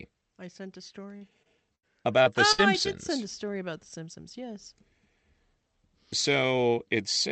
I sent a story about The oh, Simpsons. I did send a story about The Simpsons, yes. So it